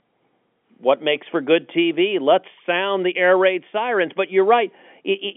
what makes for good TV? Let's sound the air raid sirens. But you're right, it, it,